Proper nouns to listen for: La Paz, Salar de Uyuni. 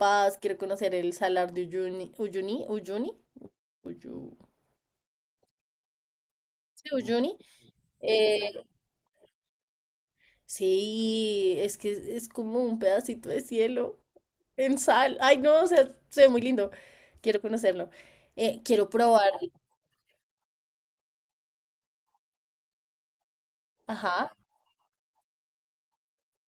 Paz, quiero conocer el Salar de Uyuni, Uyuni, Uyuni, Uyu- sí, Uyuni. Eh, sí, es que es como un pedacito de cielo. En sal. Ay, no, o sea, se ve muy lindo. Quiero conocerlo. Eh, quiero probar. Ajá.